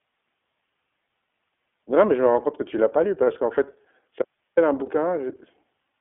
Non, non, mais je me rends compte que tu l'as pas lu parce qu'en fait ça un bouquin. je-